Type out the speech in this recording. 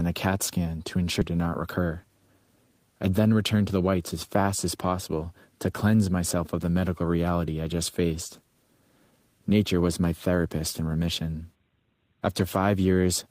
and a CAT scan to ensure did not recur. I then returned to the Whites as fast as possible to cleanse myself of the medical reality I just faced. Nature was my therapist in remission. After five years,